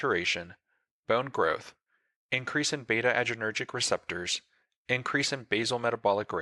maturation, bone growth, increase in beta adrenergic receptors, increase in basal metabolic